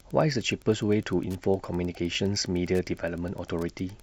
What IS The cheapest Way to Info Communications Media Development Authority